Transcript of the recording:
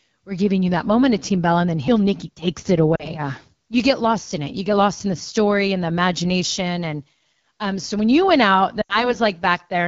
we're giving you that moment of Team Bella, and then Heel Nikki takes it away. Yeah. You get lost in it. You get lost in the story and the imagination. And um, so when you went out, then was like back there,